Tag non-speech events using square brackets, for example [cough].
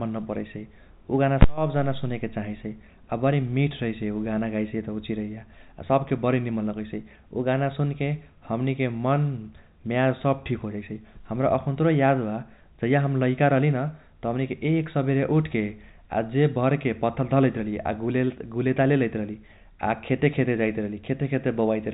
मन न परैसै। ऊ गाना [noise] सब जना सुनैके चाहैसै। आ बरी मीठ रहैसै ऊ गाना गाइसै त चीयरैया। सबके बरी निमन लगैसै, ऊ गाना सुनके हमनिके मन, म्याज सब ठीक होजैसै। हम्रा अखुन्त्रो याद बा जैहा हम् लैका रहली न त हमनिके एक सबेरे उठके आ जेब भरके पत्थल धलैत रहली आ [unintelligible] गुलेता आ खेते खेते जाइत रहली, खेते खेते बौआइत